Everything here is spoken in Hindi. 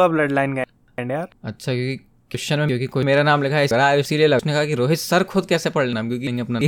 ब्लड लाइन का एंड यार अच्छा क्योंकि क्योंकि क्वेश्चन में मेरा नाम लिखा है इसीलिए लग रहा है उसने कहा कि रोहित सर खुद कैसे पढ़ लेंगे अपना नाम क्योंकि